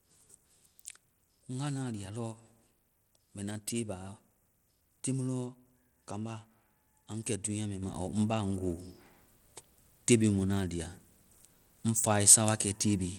Ngae na lia lɔ mbɛ na te ba-te mu lɔ kambá a ŋ kɛ dúunya mɛɛ ma ɔɔ ŋ ba ŋ wo. Tée bhii mu na lia. Ŋ faisa wakɛ tée bi.